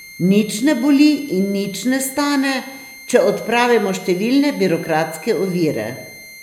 Nič ne boli in nič ne stane, če odpravimo številne birokratske ovire.